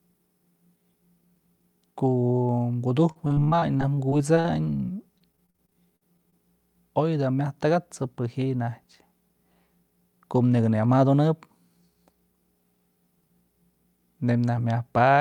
Ku'u kudujtë wi'inmadyë naj kuwi'isayn oy da'a myaj takasëp pë ji'i najtyë ko'o nëkë nyamaja dunëpneyb najk myaj